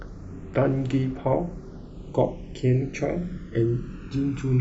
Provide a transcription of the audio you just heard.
Tan Gee Paw Kwok Kian Chow and Jing Jun